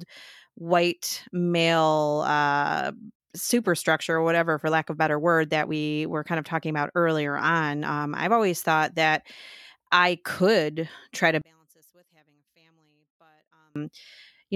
white male uh, superstructure or whatever, for lack of better word, that we were kind of talking about earlier on. Um, I've always thought that I could try to balance this with having a family, but. Um, you